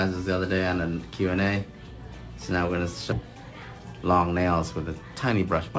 sizes the other day on the Q&A. So now we're gonna show long nails with a tiny brush. Well,